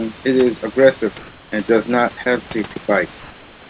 it is aggressive and does not hesitate to bite.